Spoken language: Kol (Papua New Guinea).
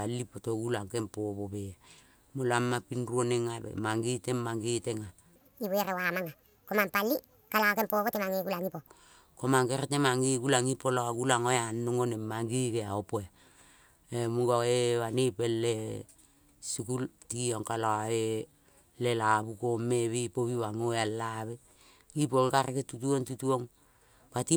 palipoto gulang kengpomoea lamaping nionengabe mangeteng mangetengea ibuere wamangea, komang pali kolo kempomo temangngo gulang ipo. Komang kere temangnge gulang ipo io gulang ngo anong oneng mangenea opoea. Ee mongoe banoi pele school tiong koioe lelabu. Kong me bepo bimang ngoalabe ipol karege titutotituto. Patimang